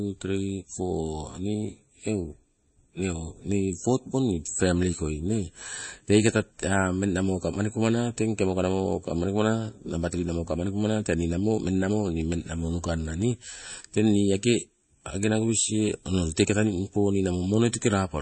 tri, fo, eu nii fot bon femli koi nee, tei kata ummeng namoka manikumana, teng kemokanamo ka manikuma manikumana teng ni namo ummeng namo nuganna nii. Teng ni age nagovisie onolu, teng taka namo monoituke lapalu,